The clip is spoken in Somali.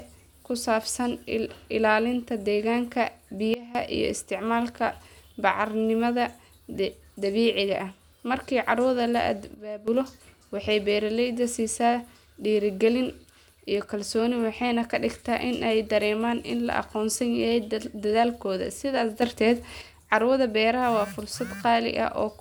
ku saabsan ilaalinta deegaanka, biyaha iyo isticmaalka bacriminta dabiiciga ah. Markii carwada la abaabulo waxay beeraleyda siisaa dhiirigelin iyo kalsooni waxayna ka dhigtaa in ay dareemaan in la aqoonsan yahay dadaalkooda. Sidaas darteed carwada beeraha waa fursad qaali ah oo.